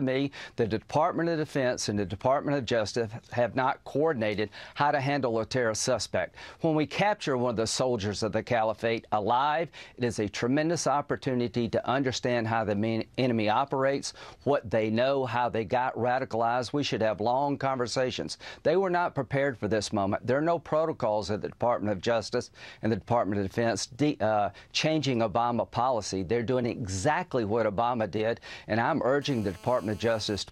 me the Department of Defense and the Department of Justice have not coordinated how to handle a terrorist suspect. When we capture one of the soldiers of the caliphate alive, it is a tremendous opportunity to understand how the enemy operates, what they know, how they got radicalized. We should have long conversations. They were not prepared for this moment. There are no protocols at the Department of Justice and the Department of Defense de uh, changing Obama policy. They're doing exactly what Obama did, and I'm urging the Department of Justice,